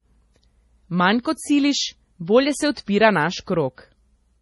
Manj kot siliš, bolje se odpira naš krog.